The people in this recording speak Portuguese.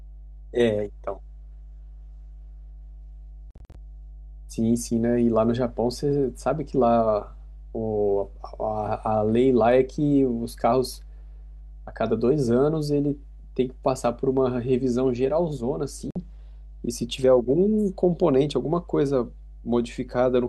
é, então, Sim, sim, né? E lá no Japão, você sabe que lá o, a, a lei lá é que os carros, a cada dois anos, ele tem que passar por uma revisão geralzona, assim. E se tiver algum componente, alguma coisa modificada no